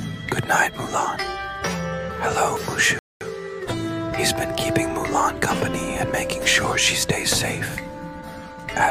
Good night, Mulan. Hello, Mushu. He's been keeping Mulan company and making sure she stays safe. As